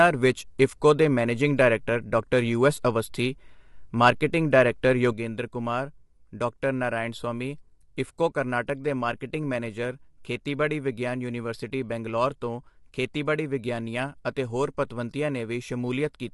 ਵਿੱਚ ਇਫਕੋ ਦੇ managing director ਡਾ. U S Awasthi, marketing director Yogendra Kumar, ਡਾ. ਨਾਰਾਇਣਸਵਾਮੀ, ਇਫਕੋ ਕਰਨਾਟਕ ਦੇ ਮਾਰਕੀਟਿੰਗ ਮੈਨੇਜਰ, ਖੇਤੀਬਾੜੀ ਵਿਗਿਆਨ ਯੂਨੀਵਰਸਿਟੀ, ਬੰਗਲੌਰ ਤੋਂ ਖੇਤੀਬਾੜੀ ਵਿਗਿਆਨੀਆਂ ਅਤੇ ਹੋਰ ਪਤਵੰਤਿਆਂ ਨੇ ਵੀ ਸ਼ਮੂਲੀਅਤ